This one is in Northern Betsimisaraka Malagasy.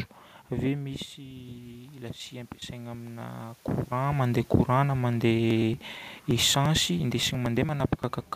Ave misy la scie ampiasaina amina courant, mandeha courant na mandeha essence indesigna mandeha magnapaka kakazo